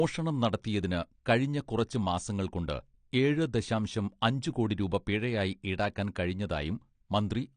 മോഷണം നടത്തിയതിന് കഴിഞ്ഞ കുറച്ച് മാസങ്ങൾ കൊണ്ട് ഏഴ് ദശാംശം അഞ്ച് കോടി രൂപ പിഴയായി ഈടാക്കാൻ കഴിഞ്ഞതായും മന്ത്രി